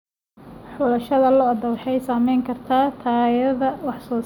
Xulashada lo'da waxay saameyn kartaa tayada wax soo